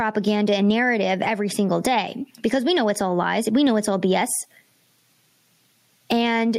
propaganda and narrative every single day because we know it's all lies. We know it's all BS. And